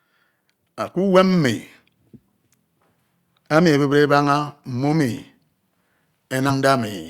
Kuwem mmi emi ebupde ebaña mmo enu enamde ami